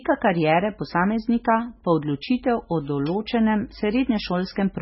kariere posameznika pa odločitev o določenem srednješolskem